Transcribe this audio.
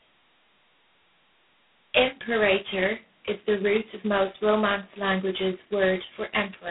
"Imperator" is the root of most Romance languages' word for emperor.